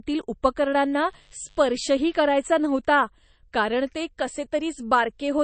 उपकरणांना स्पर्शही करायचा नव्हता कारण ते कसेतरीच बारके